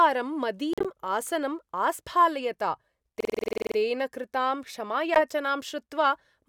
मदीयम् आसनं आस्फालयता तेन कृतां क्षमायाचनां श्रुत्वा